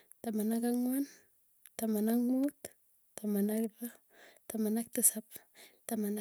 ak angwan, ak mut, ak loo, ak tisap, ak